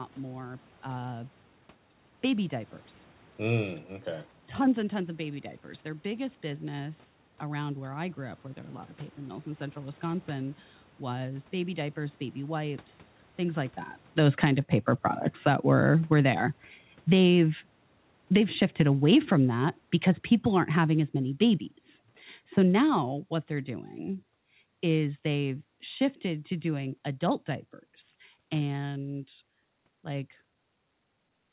more uh, baby diapers Mm, okay. Tons and tons of baby diapers. Their biggest business around where I grew up, where there are a lot of paper mills in central Wisconsin, was baby diapers, baby wipes, things like that. Those kind of paper products that were were there. They've they've shifted away from that because people aren't having as many babies. So now what they're doing is they've shifted to doing adult diapers and like